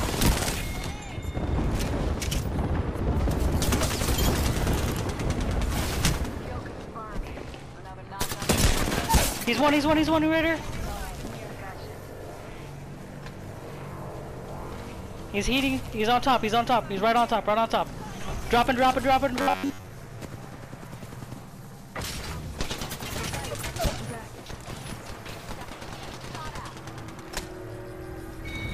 He's one, he's one, he's one right here. He's heating, he's on top, he's on top, he's right on top, right on top. Dropping, dropping, dropping, dropping.